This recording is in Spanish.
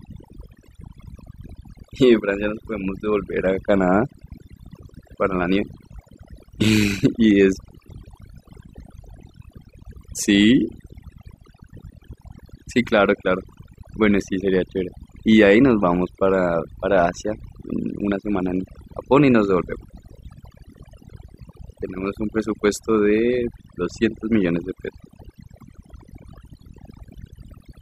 Y de Francia nos podemos devolver a Canadá para la nieve. Y es... Sí, sí, claro, claro. Bueno, sí, sería chévere. Y de ahí nos vamos para, para Asia, un- una semana en Japón y nos devolvemos. Tenemos un presupuesto de 200 millones de pesos.